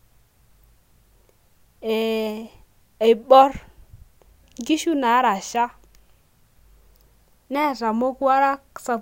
eh eiborr inkishu narasha neeta imokuarak